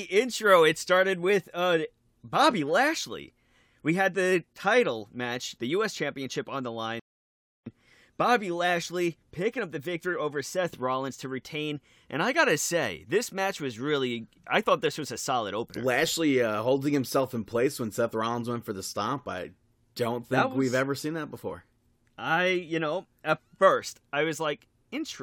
intro it started with uh bobby lashley we had the title match the us championship on the line bobby lashley picking up the victory over seth rollins to retain and i gotta say this match was really i thought this was a solid opener lashley uh, holding himself in place when seth rollins went for the stomp i don't think was... we've ever seen that before i you know at first i was like